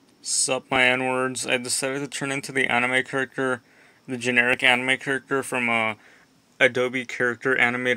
Sup my N-words, I decided to turn into the anime character, the generic anime character from uh, Adobe Character Animator